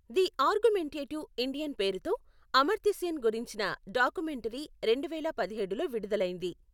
The argumentative Indian పేరుతో అమర్త్యసేన్ గురించిన documentary రెండువేల పదిహేడులో విడుదలైంది.